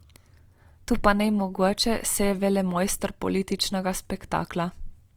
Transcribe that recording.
To pa ni mogoče, saj je velemojster političnega spektakla.